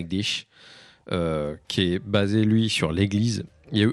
Zagdish qui est basé lui sur l'église. Il y a eu